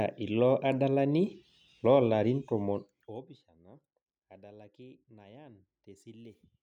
ilo adalani lolarin tomon opishana adalaki nayern tesile